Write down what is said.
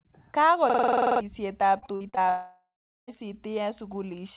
Kagotai paisyet ap tuitapgei ICT eng' sugulisiek